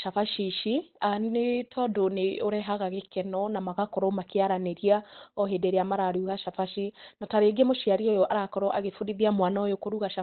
cabaci ici, nĩ tondũ nĩ ũrehaga gĩkeno na magakorwo makĩaranĩria o hĩndĩ ĩrĩa mararuga cabaci. Na tarĩngĩ mũciari ũyũ arakorwo agĩbundithia mwana ũyũ kũruga